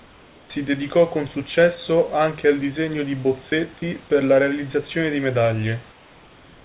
Si dedicò con successo anche al disegno di bozzetti per la realizzazione di medaglie.